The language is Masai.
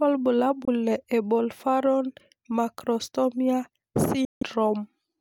wobulabul le Ablepharon macrostomia syndrome?